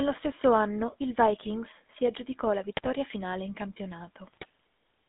stesso anno, il Viking si aggiudicò la vittoria finale in campionato.